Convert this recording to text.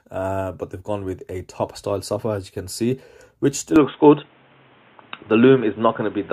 uh, but they've gone with a top style sapphire as you can see, which still looks good. The loom is not going to be